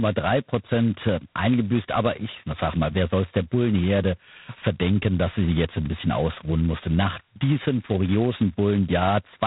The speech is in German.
0,3 Prozent äh, eingebüßt. Aber ich, sag mal, wer soll es der Bullenherde verdenken, dass sie jetzt ein bisschen ausruhen musste? Nach diesem furiosen Bullenjahr